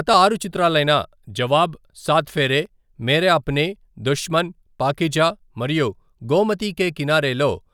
గత ఆరు చిత్రాలైన జవాబ్, సాత్ ఫేరే, మేరే అప్నే, దుష్మన్, పాకీజా మరియు గోమతి కే కినారేలో,